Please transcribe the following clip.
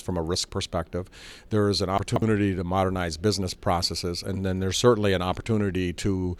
from a risk perspective. There is an opportunity to modernize business processes, and then there's certainly an opportunity to